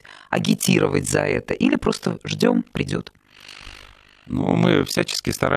агитировать за это? Или просто ждем, придет? Ну, мы всячески стараемся